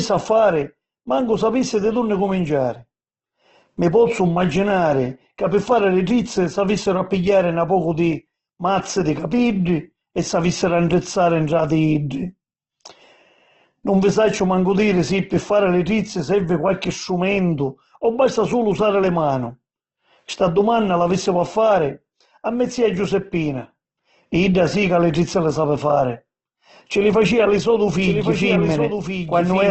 a fari, mancu sapissi di dunni cuminciari. Mi pozzu mmaginari ca pi fari li trizzi s'avìssiru a pigghiari na pocu di mazzi di capiddi e s'avìssiru a ntrizzari ntra di iddi. Nun vi sacciu mancu diri si, pi fari li trizzi, servi qualchi strumentu o basta sulu usari li manu. Sta dumanna l'avìssivu a fari a me zia Giuseppina; idda sì ca li trizzi li sapi fari: ci li facìa a li so' du' figghi fìmmini quannu